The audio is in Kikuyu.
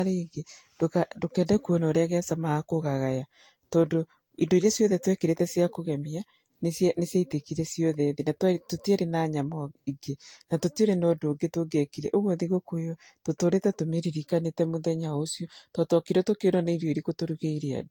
rĩngĩ, ndũkende kuona úũíĩ ciacamaga kũgagaya, tondũ indo iria ciothe twekĩrĩte cia kũgemia nĩ ciatĩkire ciothe thĩ, na tũtiarĩ na nyama ingĩ, na tũtiarĩ na ũndũ ũngĩ tũngĩekire. Ũguo thigũkũ ĩyo tũtũrĩte tũmĩririkanĩte mũthenya ũcio tndũ tuokire tũkĩrũo nĩ irio irĩkũ tũrugĩire andu,